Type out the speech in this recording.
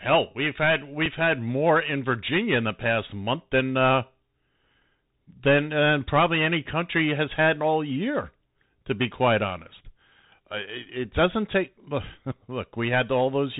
hell, we've had we've had more in Virginia in the past month than uh, than uh, probably any country has had all year. To be quite honest, uh, it, doesn't take. Look, we had all those